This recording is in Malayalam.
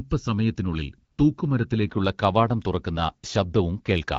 അല്പസമയത്തിനുള്ളിൽ തൂക്കുമരത്തിലേക്കുള്ള കവാടം തുറക്കുന്ന ശബ്ദവും കേൾക്കാം